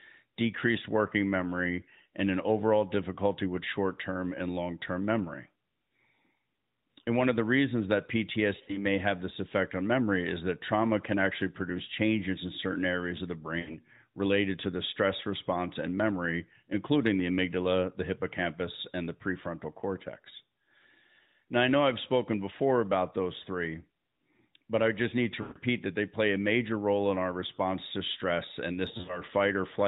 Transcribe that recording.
decreased working memory, and an overall difficulty with short term and long term memory. And one of the reasons that PTSD may have this effect on memory is that trauma can actually produce changes in certain areas of the brain related to the stress response and memory, including the amygdala, the hippocampus, and the prefrontal cortex. Now, I know I've spoken before about those three, but I just need to repeat that they play a major role in our response to stress, and this is our fight or flight